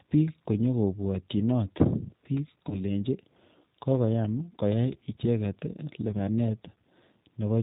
biik konyokobwatyinot biik kolenji kokoyam koyai icheget lubanet nebo